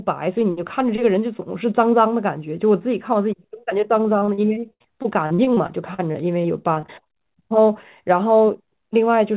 白，所以你就看着这个人就总是脏脏的感觉，就我自己看我自己，我感觉脏脏的，因为不干净嘛，就看着因为有斑。然后，然后另外就